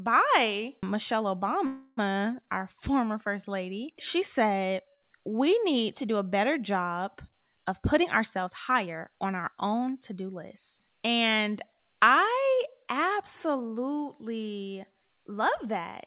by Michelle Obama, our former first lady, she said, we need to do a better job of putting ourselves higher on our own to do list. And I absolutely love that.